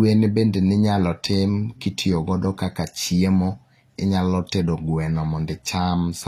gwen bende ninyalo tim kitiyo godo kaka chiemo. Inyalo tedo gweno mondo icham